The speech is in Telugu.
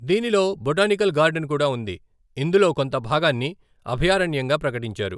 దీనిలో బొటానికల్ గార్డెన్ కూడా ఉంది, ఇందులో కొంత భాగాన్ని అభయారణ్యంగా ప్రకటించారు.